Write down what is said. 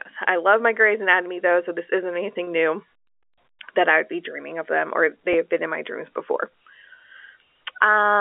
knows? I love my Grey's Anatomy though, so this isn't anything new that I would be dreaming of them or they have been in my dreams before. I